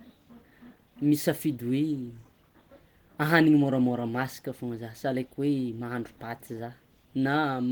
misafidy hoe ahagniny môramôra masaka fôgna zah mahandro paty zah na